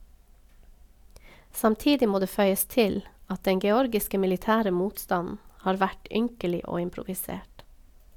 Samtidig må det føyes til at den georgiske militære motstanden har vært ynkelig og improvisert.